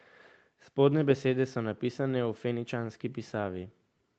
Spodnje besede so napisane v feničanski pisavi.